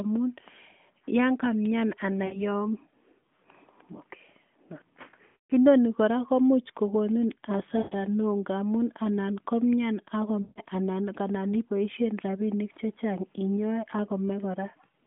amun yangamian anan Yananan konee ibaishen rabinik chechang inyae akomee koraa